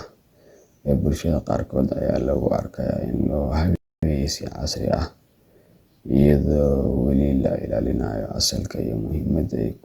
ee bulshada qaarkood ayaa lagu arkayaa in loo habeeyay si casri ah, iyadoo weli la ilaalinayo asalka iyo muhiimadda ay ku